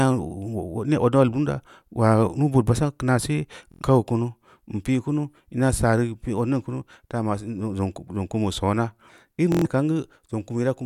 odual bem da ulaa nuu-bood basa, keu naase kau kunu, n pi’ kunu ina saa re ī pi’ odning kunu, taa ma’ sim zong kumbeu sona. I ma’i kangeu zong kumke ra kum